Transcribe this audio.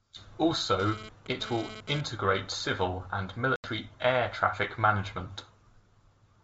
Also, it will integrate civil and military air traffic management.